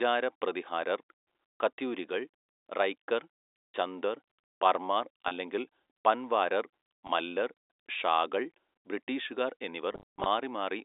ഗുർജാര പ്രതിഹാരർ, കത്യൂരികൾ, റൈകർ, ചന്ദർ, പർമാർ അല്ലെങ്കിൽ പൻവാരർ, മല്ലർ, ഷാകൾ, ബ്രിട്ടീഷുകാർ എന്നിവർ മാറിമാറി